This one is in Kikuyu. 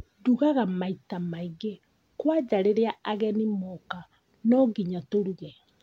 Ndugaga maita maingĩ kwanja rĩrĩa ageni moka nonginya tũruge